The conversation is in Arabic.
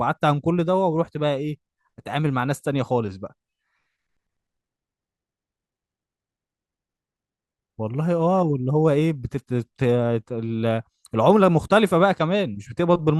وبعدت عن كل ده ورحت بقى ايه اتعامل مع ناس تانية خالص بقى والله اه واللي هو ايه بتت... بت- ال- العمله مختلفه بقى كمان مش بتقبض